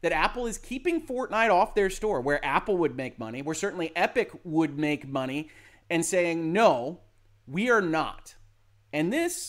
that Apple is keeping Fortnite off their store where Apple would make money, where certainly Epic would make money, and saying, no, we are not. And this